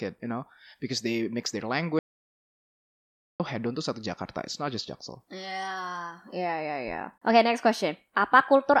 kid, you know, because they mix their language tuh Hedon tuh satu Jakarta. It's not just Jaksel. Yeah, yeah, yeah, yeah. Okay, next question. Apa kultur